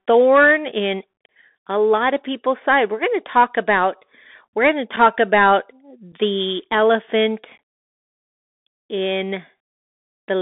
thorn in a lot of people's side. We're going to talk about we're going to talk about the elephant in the